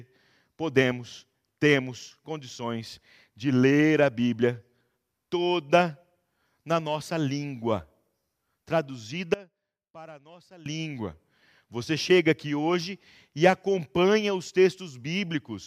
podemos, temos condições de ler a Bíblia toda na nossa língua, traduzida para a nossa língua. Você chega aqui hoje e acompanha os textos bíblicos